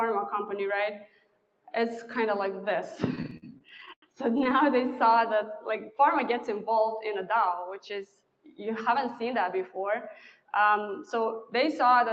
pharma company, right? It's kind of like this. so now they saw that like pharma gets involved in a DAO, which is you haven't seen that before. Um, so they saw